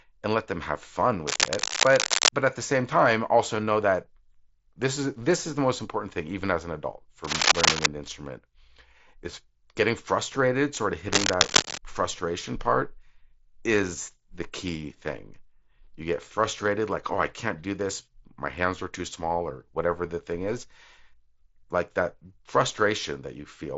and let them have fun with it. But but at the same time, also know that this is this is the most important thing, even as an adult, for learning an instrument. Is getting frustrated, sort of hitting that frustration part, is the key thing. You get frustrated, like, oh, I can't do this. My hands are too small, or whatever the thing is. Like that frustration that you feel